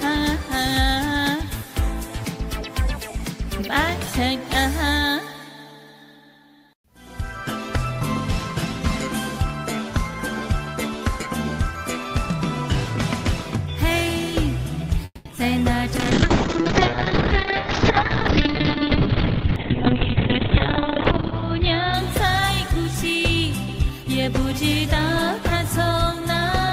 白天鹅，嘿，在那盏路灯的下面，有一个小。